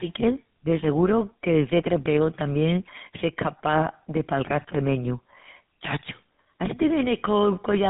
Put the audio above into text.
assinque de seguru que'l C3PO tamién es escapás de palral estremeñu. Chacho, á si te vienis col